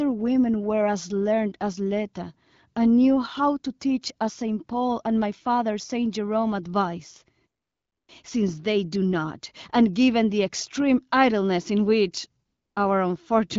women were as learned as Leta, and knew how to teach as St. Paul and my father St. Jerome advise, since they do not, and given the extreme idleness in which our unfortunate